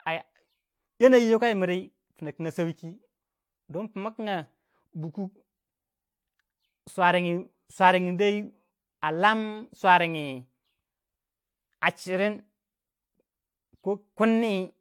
bukukuwa yi miri puna sarki swaringi alan swaringi acirin kun ni